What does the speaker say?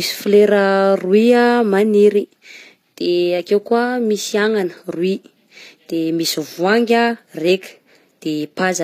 misy flera roy a maniry de ake koa misy agnana roy de misy voangy a raika de paza